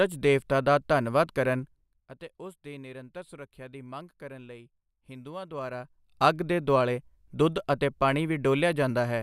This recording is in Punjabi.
ਦੇਵਤਾ ਦਾ ਧੰਨਵਾਦ ਕਰਨ ਅਤੇ ਉਸ ਦੀ ਨਿਰੰਤਰ ਸੁਰੱਖਿਆ ਦੀ ਮੰਗ ਕਰਨ ਲਈ ਹਿੰਦੂਆਂ ਦੁਆਰਾ ਅੱਗ ਦੇ ਦੁਆਲੇ ਦੁੱਧ ਅਤੇ ਪਾਣੀ ਵੀ ਡੋਲ੍ਹਿਆ ਜਾਂਦਾ ਹੈ।